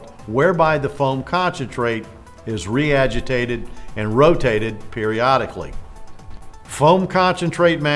whereby the foam concentrate is reagitated and rotated periodically. Foam concentrate